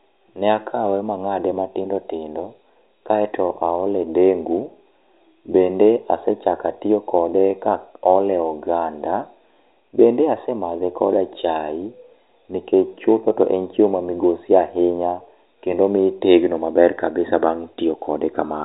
Ne akawe ma ang'ade matindo tindo, kaeto aole dengu. Bende ase chako atiyo kode maole oganda. Bende ase madhe koda chai nikech chutho to en chiemo ma migosi ahinya kendo miyo itegno kendo omiyo itegno maber kabisa bang' tiyo kode kamano.